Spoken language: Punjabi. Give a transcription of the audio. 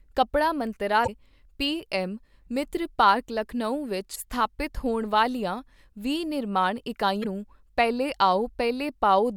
ਕੱਪੜਾ ਮੰਤਰਾਲੇ, ਪੀਐੱਮ ਮਿਤ੍ਰ ਪਾਰਕ ਲਖਨਊ ਵਿੱਚ ਸਥਾਪਿਤ ਹੋਣ ਵਾਲੀਆਂ ਵਿਨਿਰਮਾਣ ਇਕਾਈਆਂ ਨੂੰ ਪਹਿਲੇ ਆਓ, ਪਹਿਲੇ ਪਾਓ